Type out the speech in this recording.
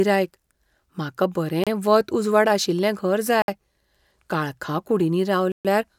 गिरायकः "म्हाका बरें वत उजवाड आशिल्लें घर जाय, काळखा कुडींनी रावल्यार